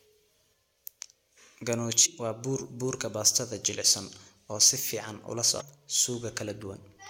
Gnocchi waa bur burka baastada jilicsan oo si fiican ula socda suugo kala duwan.